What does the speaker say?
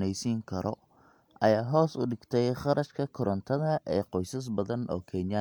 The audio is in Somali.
cusboonaysiin karo ayaa hoos u dhigtay kharashka korontada ee qoysas badan oo Kenyan